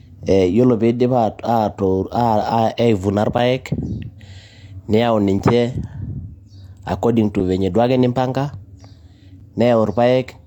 Ore peyie edip aivuna ilpaek, niyau ninche according venye duake nimpanka. Nayau ilpaek